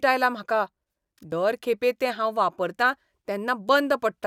आयला म्हाका. दर खेपे तें हांव वापरतां तेन्ना बंद पडटा